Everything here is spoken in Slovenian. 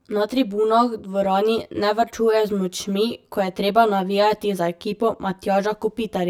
Na tribunah v dvorani ne varčujejo z močmi, ko je treba navijati za ekipo Matjaža Kopitarja.